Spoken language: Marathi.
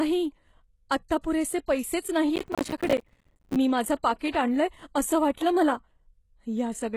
नाही! आत्ता पुरेसे पैसेच नाहीयेत माझ्याकडे, मी माझं पाकीट आणलंय असं वाटलं मला. या